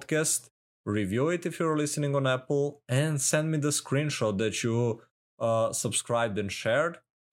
podcast, review it if you're listening on Apple, and send me the screenshot that you uh, subscribed and shared.